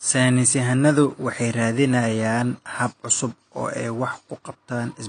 Saynis yahanadu waxay raadinayaan habab cusub oo ay wax uga qabtaan